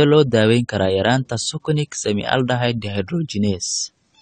loo daweyn karaa yaraanta succinic semialdehyde dehydrogenase?